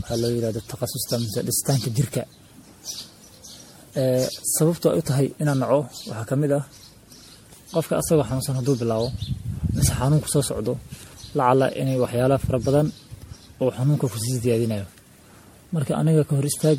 layirahdo taqasuska ama disitanka jirka. Sawabta utahay in an noco wax waye qofka hadu bialwo asago xanun kusosocdo lacala fara badan xanunka ayu kusisiyadinaya marka aniga